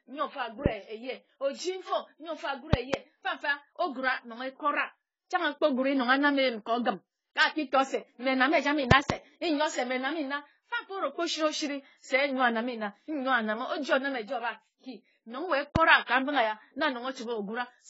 nyo nfo a gure eye o ji mfo nyo nfo a gure eye mfanfa o gura nong e kore chnag a kpo gure nong a nama eyim ka a ki to se mme n nama ejame nna se. Nyo se mme n name nna fanfa o ro kpo siri o siri se nyo a name nna o ji o nam eja obha ki nong we e kora ka mbənghe eya na nong o chəbhe o gura.